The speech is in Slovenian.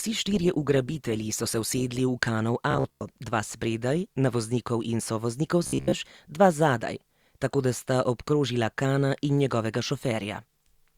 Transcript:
Vsi štirje ugrabitelji so se usedli v Kanov avto, dva spredaj, na voznikov in sovoznikov sedež, dva zadaj, tako da sta obkrožila Kana in njegovega šoferja.